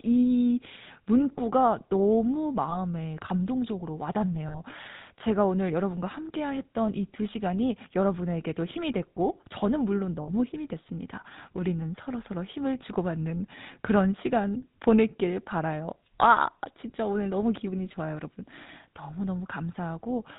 이 문구가 너무 마음에 감동적으로 와닿네요. 제가 오늘 여러분과 함께 했던 이 두 시간이 여러분에게도 힘이 됐고, 저는 물론 너무 힘이 됐습니다. 우리는 서로서로 힘을 주고받는 그런 시간 보냈길 바라요. 아, 진짜 오늘 너무 기분이 좋아요, 여러분. 너무너무 감사하고,